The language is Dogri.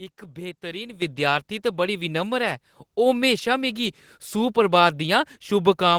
इक बेह्‌तरीन विद्यार्थी ते बड़ी विनम्र ऐ। ओह् म्हेशा मिगी सुप्रभात दियां शुभकामनां